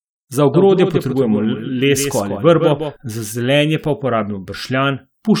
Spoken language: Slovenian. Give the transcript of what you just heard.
Za ogrodje potrebujemo lesko ali vrbo, za zelenje pa uporabimo bršljan,